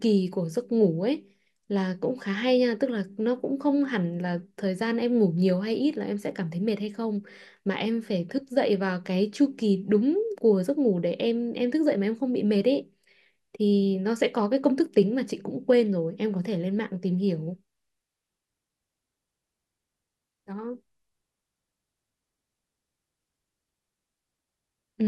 kỳ của giấc ngủ ấy là cũng khá hay nha tức là nó cũng không hẳn là thời gian em ngủ nhiều hay ít là em sẽ cảm thấy mệt hay không mà em phải thức dậy vào cái chu kỳ đúng của giấc ngủ để em em thức dậy mà em không bị mệt ấy thì nó sẽ có cái công thức tính mà chị cũng quên rồi em có thể lên mạng tìm hiểu đó